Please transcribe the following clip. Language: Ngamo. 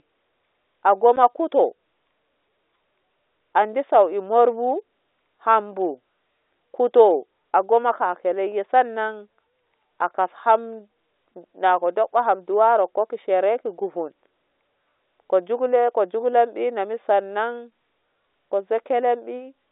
agoma kuto andi sauki mor bu han bu kuto a gomma kaki leyye sannan a kas ham na ko daf ham duwaro ko ki shehiri guho ko jule ko jullen ɗina mi sannan ko zekkelenɓi